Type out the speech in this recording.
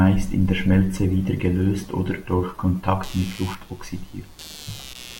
meist in der Schmelze wieder gelöst oder durch Kontakt mit Luft oxidiert.